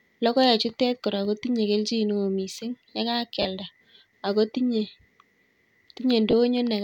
logoek chutek kora kotinye kelchineo miising' yekakialda akotinye ndonyo